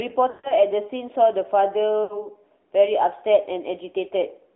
reporter at the scene saw the father very upset and agitated